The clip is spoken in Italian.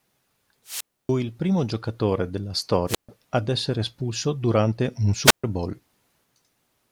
il primo giocatore della storia ad essere espulso durante un Super Bowl.